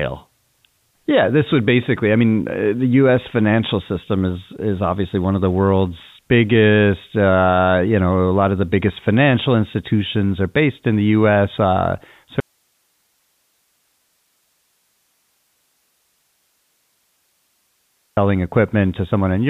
entail? Yeah, this would basically. I mean, uh, the U.S. financial system is is obviously one of the world's biggest. Uh, you know, a lot of the biggest financial institutions are based in the U.S. Uh, certainly, selling equipment to someone in